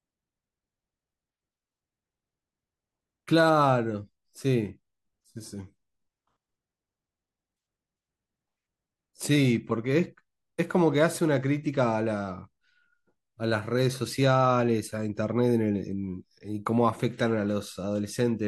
claro, sí. Sí, sí. Sí, porque es, es como que hace una crítica a la, a las redes sociales, a internet en el- en- y cómo afectan a los adolescentes,